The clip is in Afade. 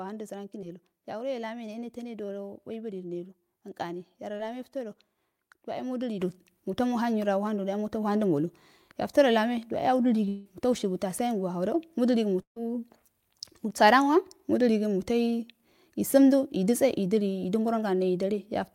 wahəndo səranki nelu yawreyo lame nee neto neduwolo weibilido ne lu inkani yarolame flodo duwan e mudilidu muto muhang nyiro muhangdo muto muhang do mulu yaftodo ame duwa e yaudiligi muto shibu tasayen ahode mudiligi mutou sadan wa meitoi sumdu edətse edili idəngorondangno idili yaftoo